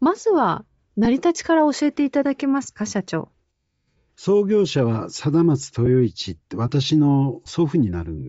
まずは成り立ちから教えていただけますか、社長。創業者は貞松豊一って私の祖父になるん